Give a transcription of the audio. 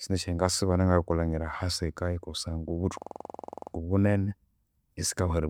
Esyasente syayi ngasibana ngalikulhangira ahasikaya kusangwa obuthuku obunene, isikahwera